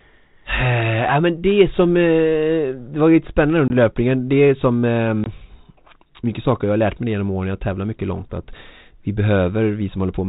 Eh, ja, men det som, eh, det var lite spännande under löpningen, det är som mycket saker jag har lärt mig genom åren, jag tävlar mycket långt att vi behöver, vi som håller på